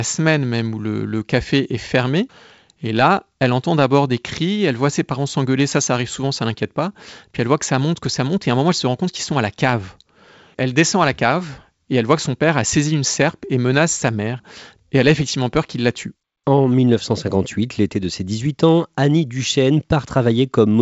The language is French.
semaine même, où le, café est fermé. Et là, elle entend d'abord des cris, elle voit ses parents s'engueuler, ça, ça arrive souvent, ça l'inquiète pas. Puis elle voit que ça monte, que ça monte, et à un moment, elle se rend compte qu'ils sont à la cave. Elle descend à la cave, et elle voit que son père a saisi une serpe et menace sa mère, et elle a effectivement peur qu'il la tue. En 1958, l'été de ses 18 ans, Annie Duchesne part travailler comme